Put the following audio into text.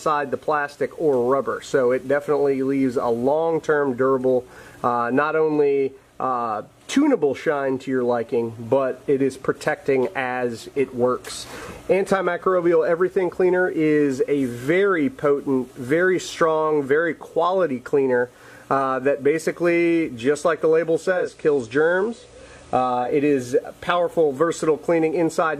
the plastic or rubber. So it definitely leaves a long-term durable, uh, not only uh, tunable shine to your liking, but it is protecting as it works. Antimicrobial Everything Cleaner is a very potent, very strong, very quality cleaner uh, that basically, just like the label says, kills germs. Uh, it is powerful, versatile cleaning inside